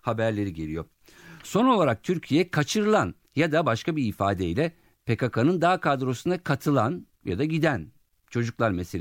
haberleri geliyor. Son olarak Türkiye kaçırılan ya da başka bir ifadeyle PKK'nın daha kadrosuna katılan ya da giden çocuklar meselesini